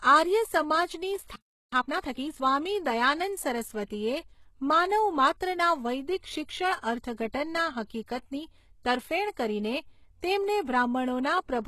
આર્યસમાજની સ્થાપના થકી સ્વામી દયાનંદ સરસ્વતીએ માનવ માત્રના વૈદિક શિક્ષણ અર્થઘટનના હકીકતની તરફેણ કરીને તેમને બ્રાહ્મણોના